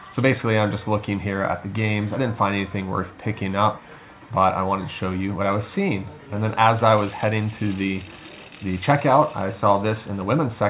So basically, I'm just looking here at the games. I didn't find anything worth picking up, but I wanted to show you what I was seeing. And then as I was heading to the the checkout, I saw this in the women's